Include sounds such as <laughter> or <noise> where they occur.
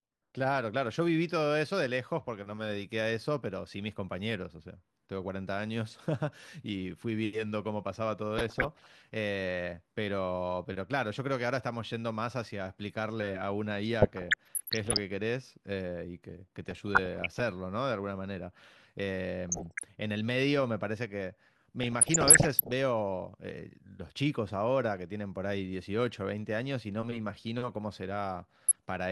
Claro, claro. Yo viví todo eso de lejos porque no me dediqué a eso, pero sí mis compañeros, o sea, tengo 40 años <laughs> y fui viviendo cómo pasaba todo eso. Eh, pero, pero claro, yo creo que ahora estamos yendo más hacia explicarle a una IA que, qué es lo que querés eh, y que, que te ayude a hacerlo, ¿no? De alguna manera. Eh, en el medio me parece que... Me imagino, a veces veo eh, los chicos ahora que tienen por ahí 18, 20 años y no me imagino cómo será para